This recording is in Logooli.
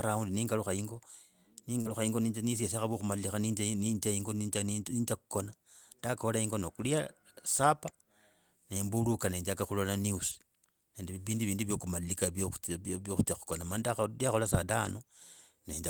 kamaround nengalukha yingo, nengaukha yingo ninzya neshesya vakumalilika ninzya kugona, ndakola yingo nokulie supper nembuluka nenjaga kulola news nende vipindi vindi vyo guzia kugona mani yakoola saa dano nezya